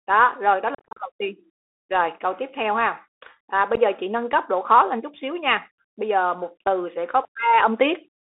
đó rồi đó là câu đầu tiên rồi câu tiếp theo ha à, bây giờ chị nâng cấp độ khó lên chút xíu nha bây giờ một từ sẽ có ba âm tiết